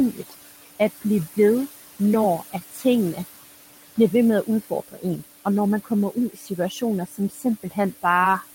umuligt, at blive ved, når at tingene bliver ved med at udfordre en. Og når man kommer ud i situationer, som simpelthen bare,